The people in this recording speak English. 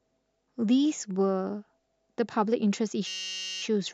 these were the public interest issues